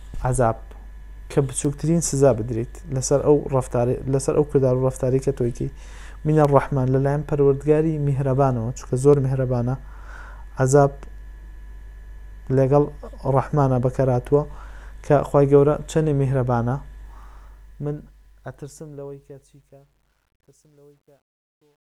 عذاب کە بچووکترین سزا بدرێت لەسەر ئەو لەسەر ئەو کردار و ڕفتاری کە تۆیکی منە ڕحمان لەلایەن پەروەردگاری میهرەبانەوە چکە زۆر میهرەبانە عذاب لەگەڵ ڕحمانە بەکەراتوە کە خی گەورە چەندێ میهرەبانە من ئەترسم لەوەی کە چیکە ترسم لەوەی کە تۆ